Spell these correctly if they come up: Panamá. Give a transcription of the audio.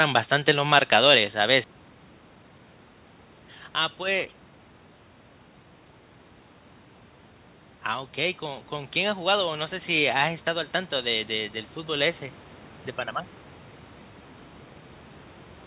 bastante los marcadores a veces. Ah, pues, ah, ok, ¿con, con quién has jugado? O No sé si has estado al tanto de, de- del fútbol ese de Panamá.